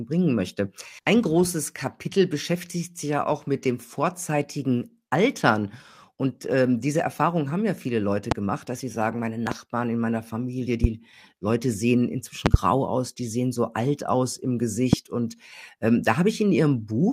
bringen möchte. Ein großes Kapitel beschäftigt sich ja auch mit dem vorzeitigen Altern. Und ähm, diese Erfahrung haben ja viele Leute gemacht, dass sie sagen, meine Nachbarn in meiner Familie, die Leute sehen inzwischen grau aus, die sehen so alt aus im Gesicht. Und ähm, da habe ich in Ihrem Buch